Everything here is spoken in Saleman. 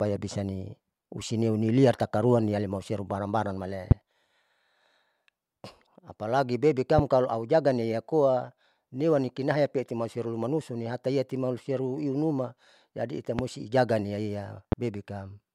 bisani usiniuniu liar takaruan nialimalusia rubaran baran apalagi bebiktam kalo aujaga niiakoa niewanikinaha peeti husunahataiti malusia roimalusu malusiaruininuma adimitamusti ijagani iaia bebekam.